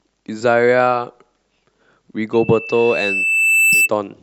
Izayah Rigoberto and Peyton